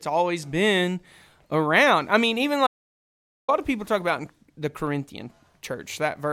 always been around. I mean, even like lot of people talk about the Corinthian church that